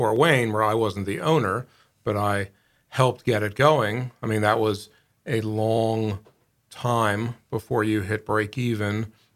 fort wayne where i wasn't the owner but i helped get it going i mean that was a long time before you hit break even